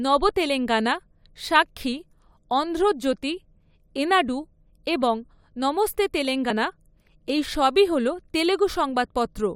নব তেলেঙ্গানা, সাক্ষী, অন্ধ্র জ্যোতি, এনাডু এবং নমস্তে তেলেঙ্গানা, এই সবই হল তেলুগু সংবাদপত্র।